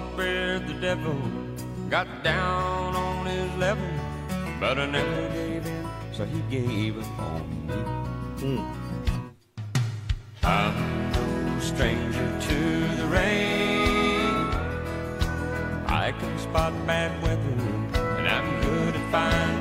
with the devil, got down on his level, but I never gave in, so he gave up on me. Mm. I'm stranger to the rain. I can spot bad weather, and I'm good at finding